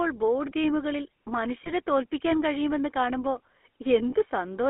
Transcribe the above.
Board ഗെയിമുകളിൽ മനുഷ്യരെ തോൽപ്പിക്കാൻ കഴിയും എന്ന് കാണുമ്പോ എന്ത് സന്തോഷാ.